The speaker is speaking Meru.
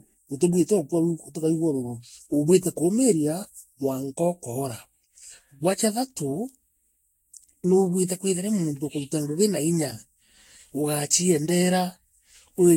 utibute gukua utikaigue ururu, ubuite kuumiria, mwanka ukoora. Bwa jathatu, nubuite kwithira wi muuntu ukurita ngugi nainya, ugachiendeera, wiija